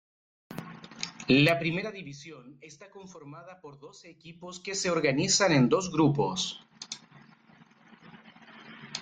La Primera División está conformada por doce equipos que se organizan en dos grupos.